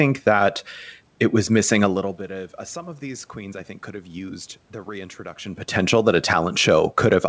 think that it was missing a little bit of uh, some of these queens i think could have used the reintroduction potential that a talent show could have